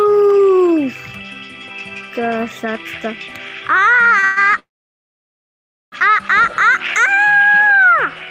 Ooh! Gosh, that's the... Ah, ah, ah, ah, ah,